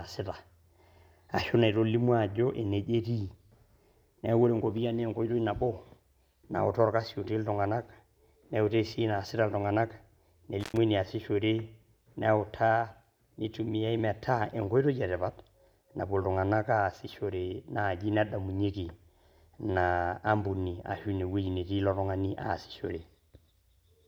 neasita ashu naitolimu ajo ine eje etii ninye, neaku ore enkopia naa enkoitoi nabo nautaa orkasi otii ltunganak neutaa sii enaasita ltunganak ,nelimu eneasishore neutaa neitumiai metaa enkoitoi etipat napo ltunganak aasishore naaji nedamunyeki inaa ampuni ashu eweji netii ilo tungani aasishore.